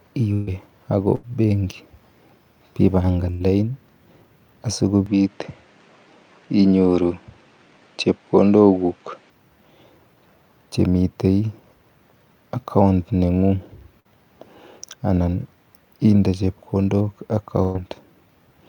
iweeh akoib bengii ibee pangan lain asikobiit inyoruu chepkondook guug chemiten[account] nengung anan inde chepkondook [account]